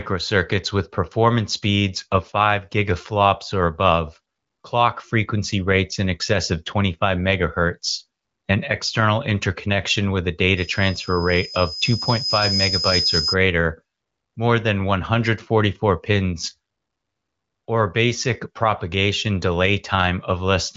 microcircuits with performance speeds of 5 gigaflops or above, clock frequency rates in excess of 25 megahertz, and external interconnection with a data transfer rate of 2.5 megabytes or greater, more than 144 pins, or basic propagation delay time of less